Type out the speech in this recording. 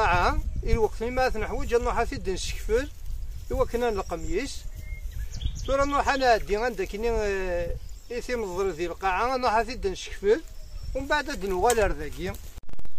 القاعة الوقت ما تنحوج نروح في ايوا كنا نلقم يس ثورة نروح أنا دي عندك كيني ايثي آه، مضر ذي القاعة نروح في الدين سكفل ومن بعد دنوال ذاكي